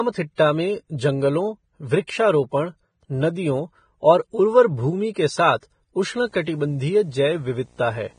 पथानामथिट्टा में जंगलों, वृक्षारोपण, नदियों और उर्वर भूमि के साथ उष्णकटिबंधीय जैव विविधता है।